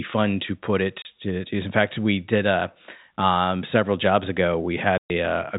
fun to put it to, to use. In fact, we did a um, several jobs ago. We had a, a, uh,